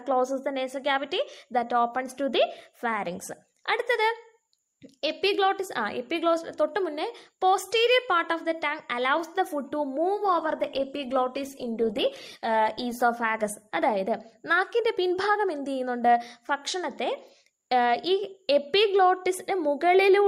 closes the nasal cavity that opens to the pharynx അടുത്തത് epiglottis ആ epiglottis തൊട്ട് മുന്നേ posterior part of the tongue allows the food to move over the epiglottis into the oesophagus അതായത് നാക്കിൻ്റെ പിൻഭാഗം എന്ത് ചെയ്യുന്നുണ്ട് ഭക്ഷണത്തെ ഈ എപ്പിഗ്ലോട്ടിസിന് മുകളിലൂടെ